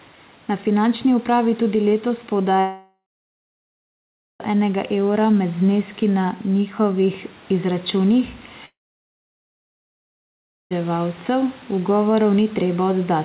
Na finančni upravi tudi letos poudarjajo, enega evra med zneski na njihovih izračunih izplačevalcev ugovorov ni treba oddati.